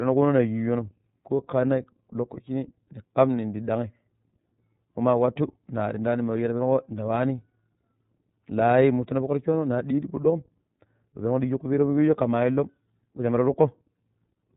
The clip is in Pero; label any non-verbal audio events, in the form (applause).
shuran ƙuno na shinji shonum ko ka hanan likachi ni ni ƙam nindi ɗag'h mamawatu nari ɗan'g'hani ma we shine penuƙa nda ywani (noise) laii mutuno foƙ roccono nar ɗiya̱ni ti fuɗɗoƙum ma penuƙo (noise) diji ƙupii mo shije shi shoje ƙama illom ƙuusham ta tuƙƙo